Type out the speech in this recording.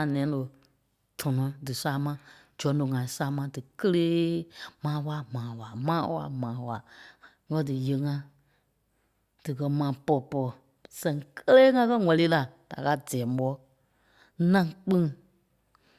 a nɛloŋ tɔnɔ dí sama. Zurɔŋ loŋ ŋai sama díkelee Ma Hawa, Ma Hawa, Ma Hawa, Ma Hawa ŋgɛ diyee ŋa díkɛ maa pɔlɔ-pɔlɔ sɛ́ŋ kélee ŋa kɛ́ wɛli la da káa dɛ́ɛ mɓɔ. Ǹâŋ kpîŋ